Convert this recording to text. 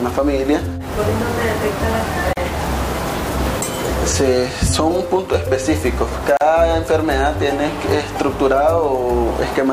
familia. son puntos específicos. Cada enfermedad tiene estructurado o